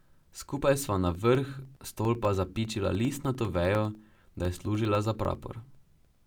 Skupaj sva na vrh stolpa zapičila listnato vejo, da je služila za prapor.